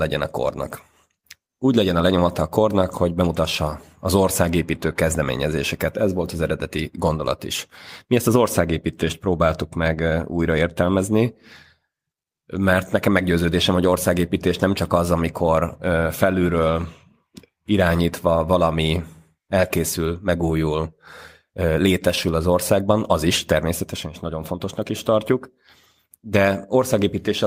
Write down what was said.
legyen a kornak úgy legyen a lenyomata a kornak, hogy bemutassa az országépítő kezdeményezéseket. Ez volt az eredeti gondolat is. Mi ezt az országépítést próbáltuk meg újra értelmezni, mert nekem meggyőződésem, hogy országépítés nem csak az, amikor felülről irányítva valami elkészül, megújul, létesül az országban, az is természetesen is nagyon fontosnak is tartjuk, de országépítés